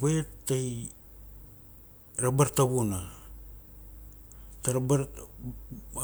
paia tai, ra bartavuna. Tara